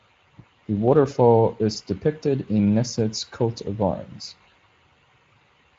The waterfall is depicted in Nesset's coat-of-arms.